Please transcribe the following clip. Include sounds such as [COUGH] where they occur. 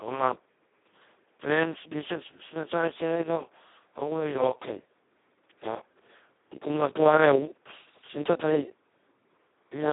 rogomma pain [UNINTELLIGIBLE] ogui olcay la nkomma tuare egu sinto